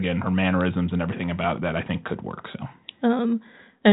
again her mannerisms and everything about that I think could work. So. Um, and